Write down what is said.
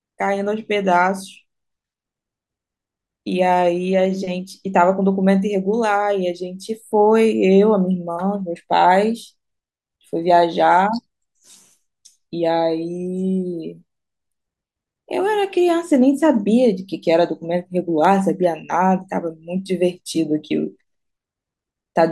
caindo aos pedaços. E aí a gente, e tava com documento irregular, e a gente foi, eu, a minha irmã, meus pais, foi viajar, e aí eu era criança, nem sabia de que que era documento irregular, sabia nada, tava muito divertido aquilo. Tá